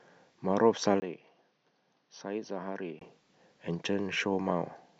Maarof Salleh Said Zahari and Chen Show Mao